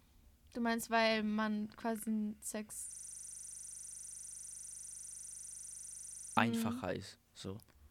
Du meinst, weil man quasi Sex einfacher ist. So.